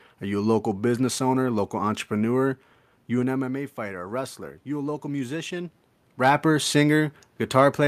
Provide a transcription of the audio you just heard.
Are you a local business owner, local entrepreneur? You an MMA fighter, a wrestler? You a local musician, rapper, singer, guitar player?